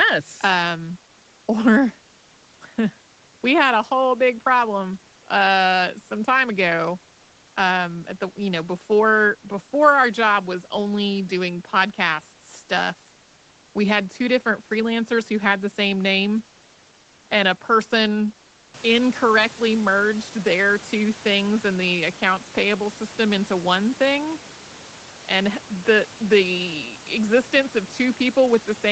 Yes. Um, or we had a whole big problem uh some time ago um at the you know before before our job was only doing podcast stuff we had two different freelancers who had the same name and a person incorrectly merged their two things in the accounts payable system into one thing and the the existence of two people with the